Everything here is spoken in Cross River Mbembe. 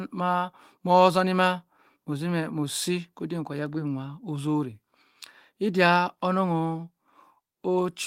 moh zhoni mha mho zhimeh mho si khodhen oyhagbin nwah ohzoreh iddiah onongh oh